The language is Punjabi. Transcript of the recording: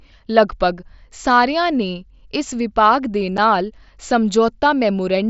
ਲਗਭਗ ਸਾਰਿਆਂ ਨੇ ਇਸ ਵਿਭਾਗ ਦੇ ਨਾਲ ਸਮਝੌਤਾ ਮੈਮੋਰੰਡਮ